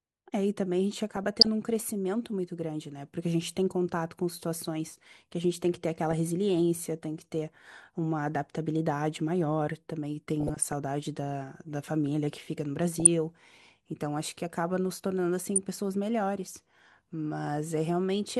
É, e também a gente acaba tendo um crescimento muito grande, né? Porque a gente tem contato com situações que a gente tem que ter aquela resiliência, tem que ter uma adaptabilidade maior. Também tem a saudade da, da família que fica no Brasil. Então, acho que acaba nos tornando, assim, pessoas melhores. Mas é realmente